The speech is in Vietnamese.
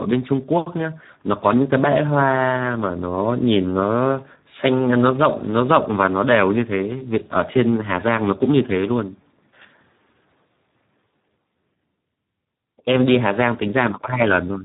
ở bên Trung Quốc nhá nó có những cái bẽ hoa mà nó nhìn nó xanh nó rộng nó rộng và nó đều như thế Vì- ở trên Hà Giang nó cũng như thế luôn em đi Hà Giang tính ra mà có hai lần thôi